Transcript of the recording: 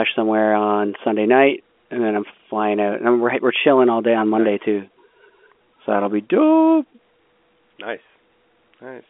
somewhere on Sunday night, and then I'm flying out, and I'm, we're we're chilling all day on Monday nice. too. So that'll be dope. Nice, nice.